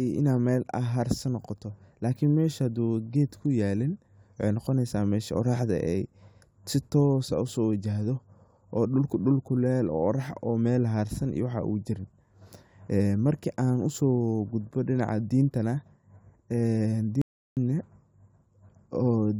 iyu ina mel harso noqoto, lakin mesha hadu ged kuyalin waxey noqonesa iney oraxda si toos ah uso wajahdo oo dhulku dhul kulel oo orax oo mel laharsan u jirin ,marka an usoo gudbaan dhinaca dintana oo dintena